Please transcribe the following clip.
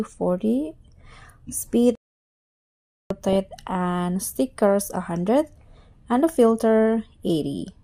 40 speed rotate and stickers 100 and the filter 80